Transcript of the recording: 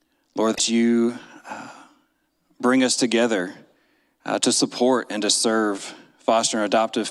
Lord, that you bring us together uh, to support and to serve foster and adoptive